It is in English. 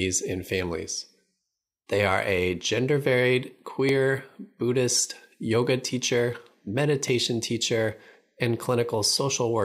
and families. They are a gender varied, queer, Buddhist, yoga teacher, meditation teacher, and clinical social